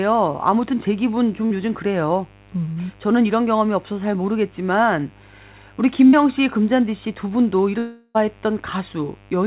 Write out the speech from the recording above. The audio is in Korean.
한데요. 아무튼 제 기분 좀 요즘 그래요. 음. 저는 이런 경험이 없어서 잘 모르겠지만 우리 김혜영 씨, 금잔디 씨 두 분도 이렇게 좋아했던 가수,